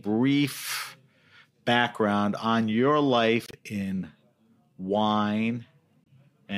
brief background on your life in wine